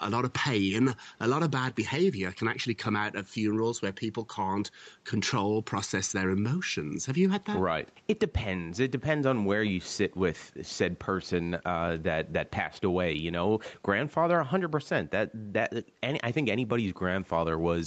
a lot of pain, a lot of bad behavior can actually come out at funerals where people can't control, process their emotions. Have you had that? Right. It depends. It depends on where you sit with said person uh, that that passed away. You know, grandfather, hundred percent. That that any, I think anybody's grandfather was